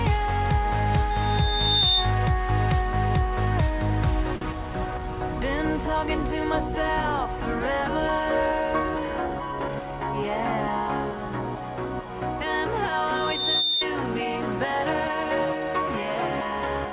to myself forever. Yeah. And how I wish I knew me better. Yeah.